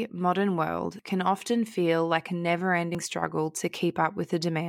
modern world can often feel like a never ending struggle to keep up with the demands